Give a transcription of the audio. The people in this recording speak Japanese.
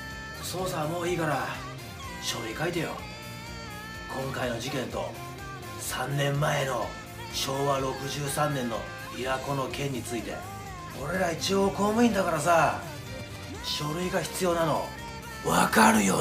捜査はもういいから書類書いてよ今回の事件と3年前の昭和63年の琶湖の件について俺ら一応公務員だからさ書類が必要なの分かるよ